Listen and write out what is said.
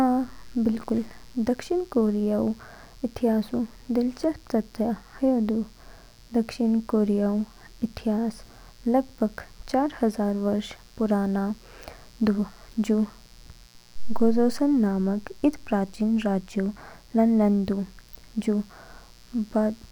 बिल्कुल। दक्षिण कोरियाऊ इतिहासऊ दिलचस्प तथ्य ह्यू दू। दक्षिण कोरियाऊ इतिहास लगभग चार हजार वर्ष पुराना दू, जू गोजोसॉन नामक इद प्राचीन राज्य लानलान दू। जू